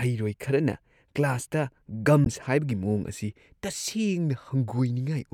ꯃꯍꯩꯔꯣꯏ ꯈꯔꯅ ꯀ꯭ꯂꯥꯁꯇ ꯒꯝ ꯁꯥꯢꯕꯒꯤ ꯃꯑꯣꯡ ꯑꯁꯤ ꯇꯁꯦꯡꯅ ꯍꯪꯒꯣꯢꯅꯤꯉꯥꯢ ꯑꯣꯢ꯫